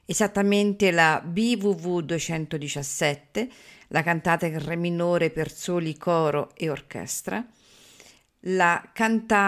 esattamente la BWV 217, la cantata in re minore per soli coro e orchestra, la cantata